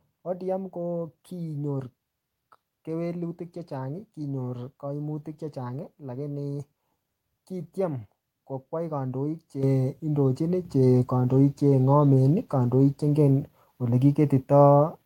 ODM ko kinyor kewelutik chechang, kinyor kaimutik chechang lakini kitiem kokwei kandoik che indochin, che kandoik che ng'omen, kandoik che ingen ole kiketoi